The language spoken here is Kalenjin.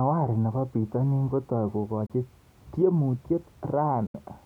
Manowari nebo bitonin kotoi koochi tiemutiet rani.